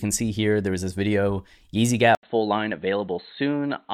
can see here there was this video, Yeezy Gap full line available soon